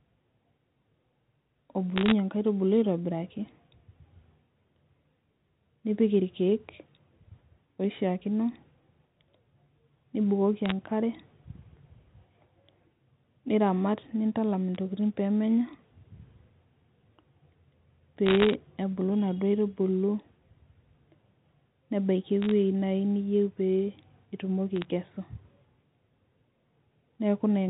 obulunyie ingaitubulu aitobiraki niramat nindalam intokitin pee menya, nebaki naaji eweji niyieu pee itumoki aikesu.